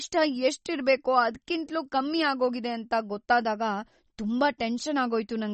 ಎಷ್ಟ್ ಇರ್ಬೇಕೋ ಅದ್ಕಿಂತ್ಲೂ ಕಮ್ಮಿ ಆಗೋಗಿದೆ ಅಂತ ಗೊತ್ತಾದಾಗ ತುಂಬಾ ಟೆನ್ಷನ್‌ ಆಗೋಯ್ತು